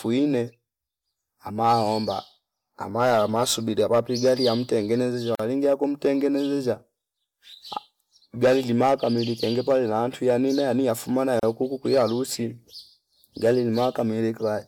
inne ama omba amaya ama subila wapi gali yamtengeneze zwali jaku mtengteze zeziya gali limaka ameli tengepa lilantu twi yanine ani afuma nayo kukwe kwi harusi gali limaka mwilike wa